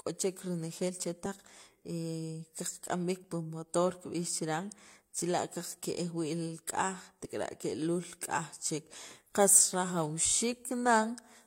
k'o chek renejeel chetaq qak'am b'iik pi motor kib'ix chiran chila' qake'ej wii' li k'aj tek'ara' ke'luul k'aj chek qas rajawxiik nan